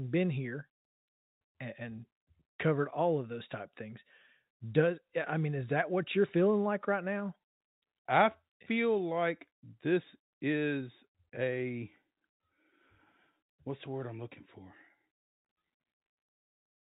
been here and, and covered all of those type things, does eh, I mean, is that what you're feeling like right now? I feel like this is a what's the word I'm looking for?